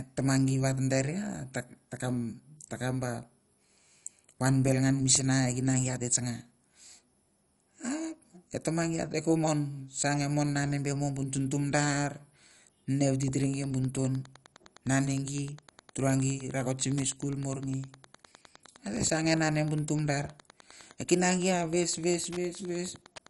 tama gi va ta dere a ta takap takap b wanbel ngan misana e kina gi ate tsanga. A e tama gi ate ko mon sa nge mon nane be mo bu ntuntu madar, rine vititiri gi bu ntun, nane gi, tura gi rakot simi skul morngei, ate s a nge nane bur ntu madar e kina gi a ves ves ves ves